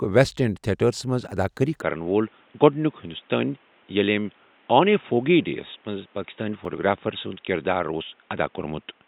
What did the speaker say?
Waste End تھیٹرَس منٛز اداکٲری کرَن وول گۄڈٕنیُک ہندوستٲنی ییٚلہِ أمۍ 'آن اے فوگی ڈے' یَس منٛز پاکستٲنی فوٹوگرافر سُنٛد کِردار اوس ادا کوٚرمُت۔